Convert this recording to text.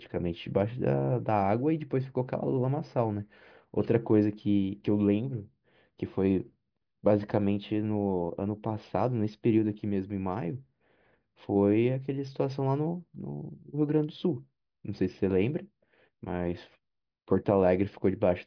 praticamente debaixo da, da água e depois ficou aquela lamaçal, né? Outra coisa que, que eu lembro, que foi basicamente no ano passado, nesse período aqui mesmo em maio, foi aquela situação lá no, no Rio Grande do Sul. Não sei se você lembra, mas Porto Alegre ficou debaixo